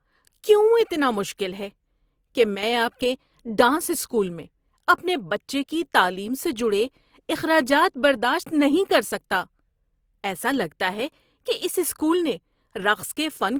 کیوں اتنا مشکل ہے کہ میں آپ کے ڈانس اسکول میں اپنے بچے کی تعلیم سے جڑے اخراجات برداشت نہیں کر سکتا؟ ایسا لگتا ہے کہ اس اسکول نے رقص کے فن